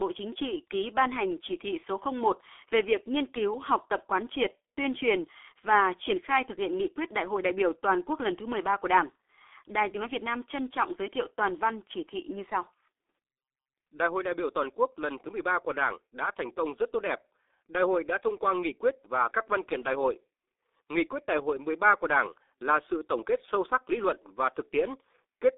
Bộ Chính trị ký ban hành chỉ thị số 01 về việc nghiên cứu, học tập quán triệt, tuyên truyền và triển khai thực hiện nghị quyết Đại hội đại biểu toàn quốc lần thứ 13 của Đảng. Đài Tiếng nói Việt Nam trân trọng giới thiệu toàn văn chỉ thị như sau. Đại hội đại biểu toàn quốc lần thứ 13 của Đảng đã thành công rất tốt đẹp. Đại hội đã thông qua nghị quyết và các văn kiện đại hội. Nghị quyết đại hội 13 của Đảng là sự tổng kết sâu sắc lý luận và thực tiễn, kết